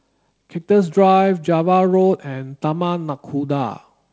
Cactus Drive Java Road and Taman Nakhoda